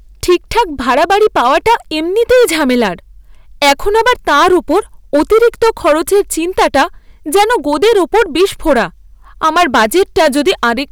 ঠিকঠাক ভাড়া বাড়ি পাওয়াটা এমনিতেই ঝামেলার, এখন আবার তার ওপর অতিরিক্ত খরচের চিন্তাটা যেন গোদের ওপর বিষফোঁড়া। আমার বাজেটটা যদি আরেকটু